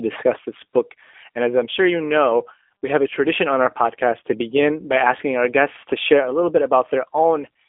discuss this book. And as I'm sure you know, we have a tradition on our podcast to begin by asking our guests to share a little bit about their own